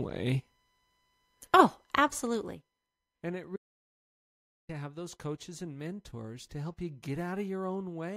way? Oh, absolutely. And it really to, have those coaches and mentors to help you get out of your own